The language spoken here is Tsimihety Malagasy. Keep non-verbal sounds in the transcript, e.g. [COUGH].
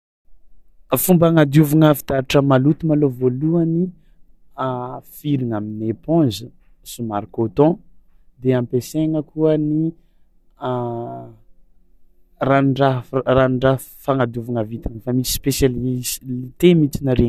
Fomba agnadiovagna fitaratra maloto malôha voalohany [HESITATION] firagna amin'ny epônza somary coton de ampiasaigna koa ny [HESITATION] ranon-draha f- r- ranon-draha fagnadiovagna vitre efa misy spesialis- lite mihitsiny regny